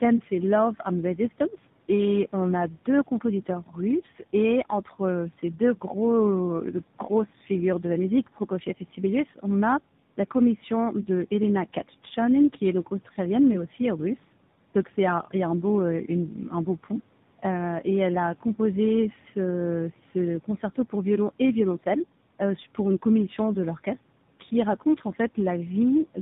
thème c'est Love and Resistance et on a deux compositeurs russes et entre ces deux grosses figures de la musique, Prokofiev et Sibelius, on a la commission de Elena Katchanin qui est donc australienne mais aussi russe. Donc il y a un beau, euh, un beau pont. Euh, et elle a composé ce, concerto pour violon et violoncelle euh, pour une commission de l'orchestre qui raconte en fait la vie